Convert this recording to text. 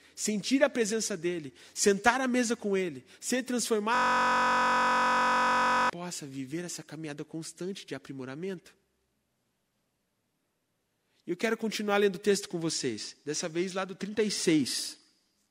sentir a presença dEle, sentar à mesa com Ele, ser transformado possa viver essa caminhada constante de aprimoramento. E eu quero continuar lendo o texto com vocês, dessa vez lá do 36.